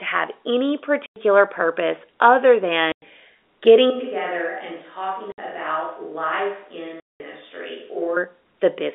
to have any particular purpose other than getting together and talking about life in dentistry or the